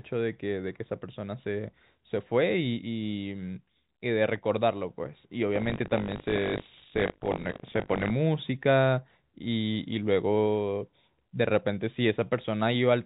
hecho de que, de que esa persona se, se fue y de recordarlo, pues. Y obviamente también se, se pone, se pone música y, y luego de repente si esa persona iba al